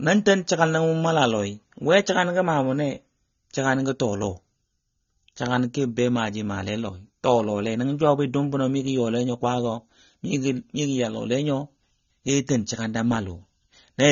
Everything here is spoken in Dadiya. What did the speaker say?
nan ten səgan mʊ mal mʊ mala lɔi n we səganɔ gə ma mun nai, səganɔ gə too lɔsəganɔ kebo be maaji male lɔi ju a bwi tetəlam bənɔ mi ja ya lɔ le nyo, ya ja sa səgano sə ja tɛn ja mal wo, la ja